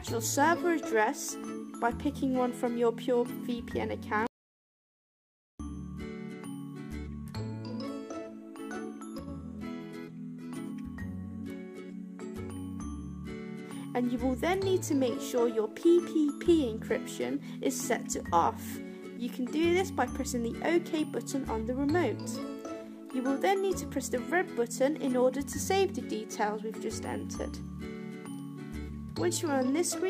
your server address by picking one from your Pure VPN account and you will then need to make sure your PPP encryption is set to off. You can do this by pressing the OK button on the remote. You will then need to press the red button in order to save the details we've just entered. Once you're on this screen,